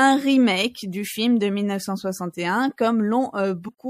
un remake du film de 1961 comme l'ont euh, beaucoup